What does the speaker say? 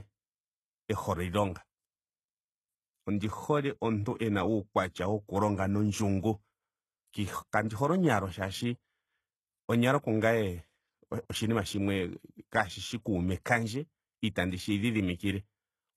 e hole iilonga. ondi hole omuntu ena uukwatya wokulonga nondjungu. Ki- kandi hole onyalo molwaashoka onyalo kungame oshinima shimwe kaashishi kuume kandje. itandi shi idhidhilikile.